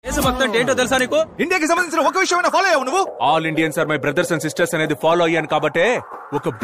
ఇండియాకి సంబంధించిన ఒక ఫాలో నువ్వు all Indian are my brothers and sisters అనేది ఫాలో అయ్యాను కాబట్టి ఒక